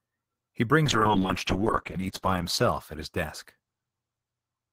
He brings her own lunch to work, and eats by himself at his desk.